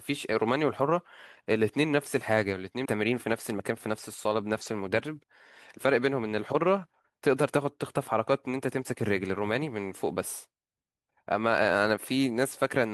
فيش الروماني والحره الاثنين نفس الحاجه الاثنين التمرين في نفس المكان في نفس الصاله بنفس المدرب الفرق بينهم ان الحره تقدر تاخد تخطف حركات ان انت تمسك الرجل الروماني من فوق بس اما انا في ناس فاكره ان